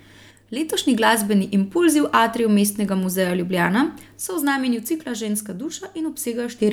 Letošnji Glasbeni impulzi v atriju Mestnega muzeja Ljubljana so v znamenju cikla Ženska duša in obsegajo štiri